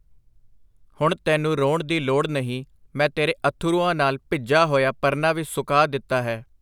ਹੁਣ ਤੈਨੂੰ ਰੋਣ ਦੀ ਲੋੜ ਨਹੀਂ, ਮੈਂ ਤੇਰੇ ਅੱਥਰੂਆਂ ਨਾਲ ਭਿੱਜਾ ਹੋਇਆ ਪਰਨਾ ਵੀ ਸੁਕਾ ਦਿੱਤਾ ਹੈ”.